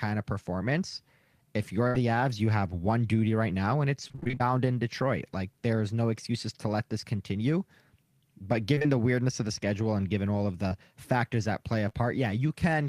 kind of performance. If you're the Avs, you have one duty right now, and it's rebound in Detroit. Like there is no excuses to let this continue. But given the weirdness of the schedule and given all of the factors that play a part, yeah, you can